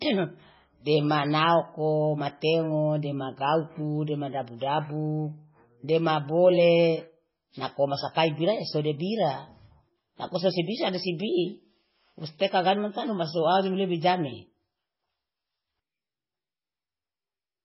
dema naoko ma teongo dema gauku dema dabu dabu dema bole nako womasaki bira ya so de bira nako so sibi ya de sibi wostekaganu man kan wa ojomo lebe ijame.